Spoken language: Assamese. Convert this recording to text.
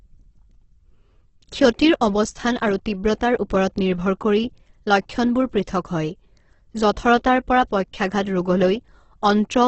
ক্ষতিৰ অৱস্থান আৰু তীব্ৰতাৰ ওপৰত নিৰ্ভৰ কৰি, লক্ষণবোৰ পৃথক হয়, জঠৰতাৰ পৰা পক্ষাঘাত ৰোগলৈ, অন্ত্ৰ